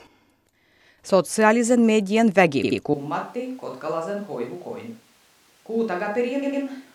Sosiaalisen median väki kummatti kotkalaisen hoivukoin. Kuutakaperin